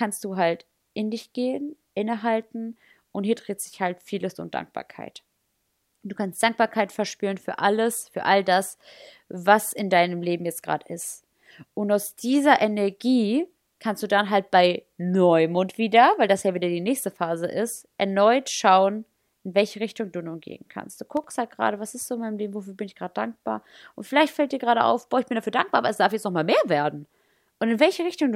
kannst du halt in dich gehen, innehalten und hier dreht sich halt vieles um Dankbarkeit. Du kannst Dankbarkeit verspüren für alles, für all das, was in deinem Leben jetzt gerade ist. Und aus dieser Energie kannst du dann halt bei Neumond wieder, weil das ja wieder die nächste Phase ist, erneut schauen, in welche Richtung du nun gehen kannst. Du guckst halt gerade, was ist so in meinem Leben, wofür bin ich gerade dankbar? Und vielleicht fällt dir gerade auf, boah, ich bin dafür dankbar, aber es darf jetzt nochmal mehr werden. Und in welche Richtung du